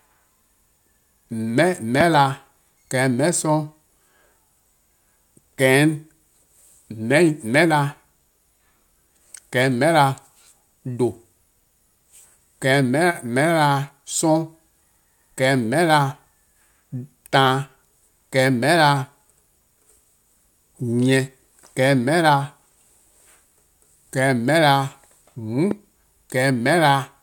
:meheh' na, :kehehn' :meheh' 'sorn, :kehehn' :meheh'na, :kehehn' :meheh'na: :due', :kehehn' :meheh'na 'sororn'., :kehehn' :meheh'na taan, :kehehn' :meheh'na nyieh, :kehehn' :meheh'na :mm', :kehehn' :meheh'na,